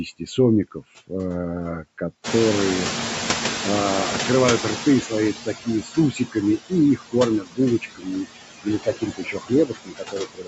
сомиков, э, которые э, открывают рты свои такие сусиками, и их кормят булочками или каким-то еще хлебушком, который продается